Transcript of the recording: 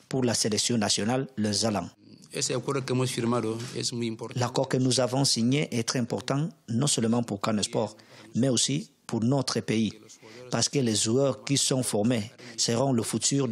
pour la sélection nationale, le Zalan. L'accord que nous avons signé est très important, non seulement pour Cannesport, mais aussi pour notre pays, parce que les joueurs qui sont formés seront le futur de